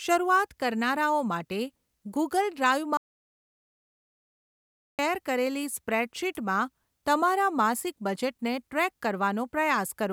શરૂઆત કરનારાઓ માટે, ગૂગલ ડ્રાઇવમાં શેર કરેલી સ્પ્રેડશીટમાં તમારા માસિક બજેટને ટ્રૅક કરવાનો પ્રયાસ